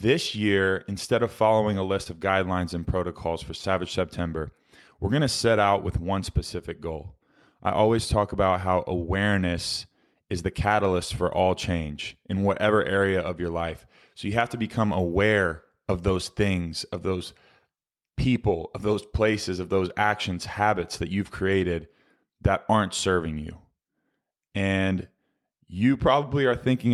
this year, instead of following a list of guidelines and protocols for Savage September, we're going to set out with one specific goal. I always talk about how awareness is the catalyst for all change in whatever area of your life. So you have to become aware of those things, of those people, of those places, of those actions, habits that you've created that aren't serving you. And you probably are thinking